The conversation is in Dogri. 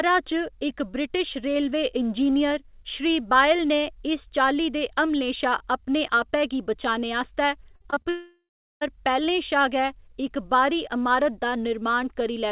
च इक British railway engineer Shri Boyle ने इस चाल्ली दे हमलें शा अपने आपै गी बचाने आस्तै अपनी पर पैह्‌लें शा गै इक बाह्‌री अमारत दा निर्माण करी